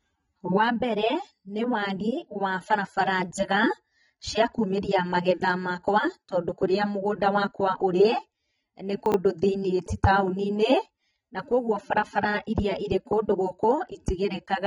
Wambere nĩ wagi wa barabara njega cia kumĩria magetha makwa tondũ kũrĩa mũgunda wakwa ũrĩ nĩ kũndũ thĩiniĩ tĩ taũni-inĩ, na kwogwo barabara iria irĩ kũndũ gũkũ itigerekaga